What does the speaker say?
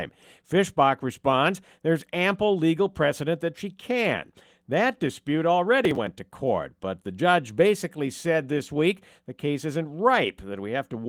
time. Fischbach responds there's ample legal precedent that she can. That dispute already went to court, but the judge basically said this week the case isn't ripe, that we have to